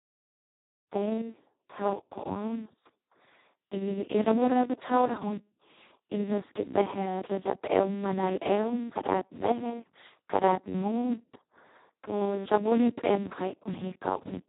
y njaung pastel ljau ku'aus y y rapu re batsjau rajuik y los ke mbeje re rateung manal'eung kadat mbeje kadat mut pu rapu nip em kunji kaung ni